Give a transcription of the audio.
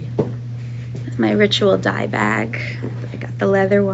my ritual dye bag. I got the leather